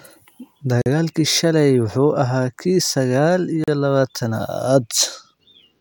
Dagaalkii shalay wuxuu ahaa kii sagaal iyo labataan-aad.